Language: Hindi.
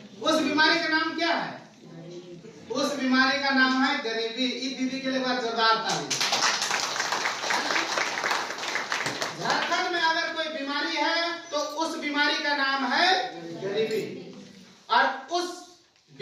उस बीमारी का नाम क्या है उस बीमारी का नाम है गरीबी इस दीदी के लिए जोरदार ताली झारखंड में अगर कोई बीमारी है तो उस बीमारी का नाम है गरीबी और उस